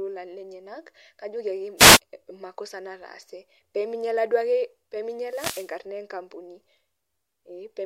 olan lenyanak, kajoki ake makosa nataase. Peminyala duo ake, peminyala enkarna enkampuni. Ee